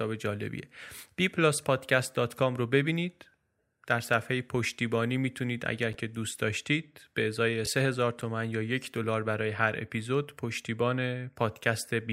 جالبیه bpluspodcast.com رو ببینید در صفحه پشتیبانی میتونید اگر که دوست داشتید به ازای 3000 تومن یا یک دلار برای هر اپیزود پشتیبان پادکست بی